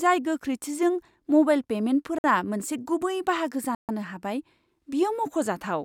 जाय गोख्रैथिजों म'बाइल पेमेन्टफोरा मोनसे गुबै बाहागो जानो हाबाय, बेयो मख'जाथाव!